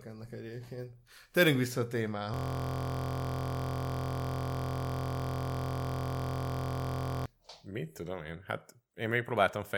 ennek egyébként. Térjünk vissza a témához. Mit tudom én? Hát én még próbáltam